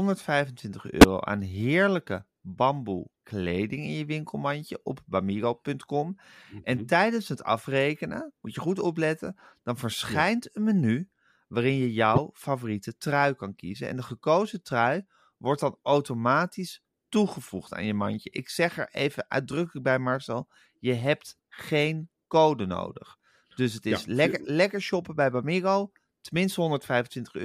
125 euro aan heerlijke bamboe kleding in je winkelmandje op bamigo.com. Mhm. En tijdens het afrekenen, moet je goed opletten, dan verschijnt een menu waarin je jouw favoriete trui kan kiezen. En de gekozen trui wordt dan automatisch toegevoegd aan je mandje. Ik zeg er even uitdrukkelijk bij, Marcel: je hebt geen code nodig. Dus het is lekker, lekker shoppen bij Bamigo. Tenminste 125